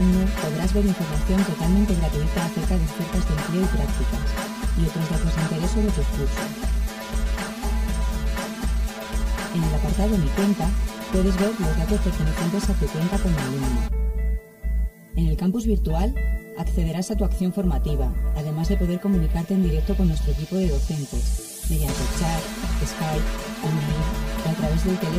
alumno podrás ver información totalmente gratuita acerca de ofertas de empleo y prácticas, y otros datos de interés de tus cursos. En el apartado Mi cuenta, puedes ver los datos pertenecientes a tu cuenta como alumno. En el campus virtual, accederás a tu acción formativa, además de poder comunicarte en directo con nuestro equipo de docentes, mediante chat, Skype, email través del